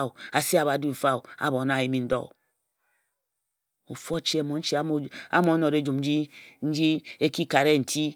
o. ase abho a duu mfa-o. abho na a yimi ndo. ofu o che mmon-che a mo not eju nji e ki kare ye nti.